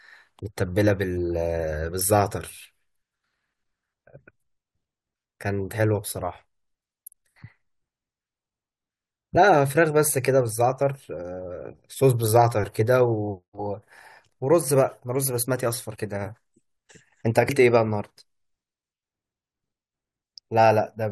متبله بال آه، بالزعتر كانت حلوه بصراحه لا فراخ بس كده بالزعتر آه، صوص بالزعتر كده و... و- ورز بقى رز بسمتي اصفر كده انت اكلت ايه بقى النهارده لا لا ده